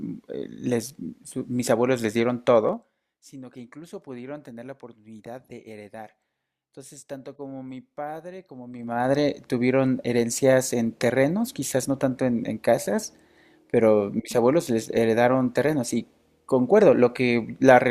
eh, les- su- mis abuelos les dieron todo, sino que incluso pudieron tener la oportunidad de heredar. Entonces, tanto como mi padre como mi madre tuvieron herencias en terrenos, quizás no tanto en, en casas, pero mis abuelos les heredaron terrenos y Concuerdo, lo que la